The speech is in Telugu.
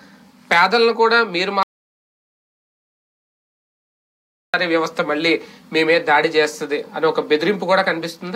పేదలను కూడా మీరు మాకు వ్యవస్థ మళ్ళీ మేమే దాడి చేస్తుంది అని ఒక బెదిరింపు కూడా కనిపిస్తుందా